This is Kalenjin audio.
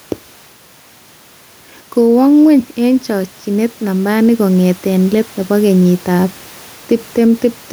Kowo ngong eng chochinet nambani kongetee let nebo 2020